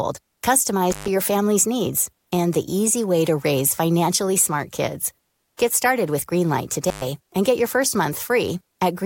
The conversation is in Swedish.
customized your family's needs, and the easy way to raise financially smart kids. Get started with Greenlight today and get your first month free at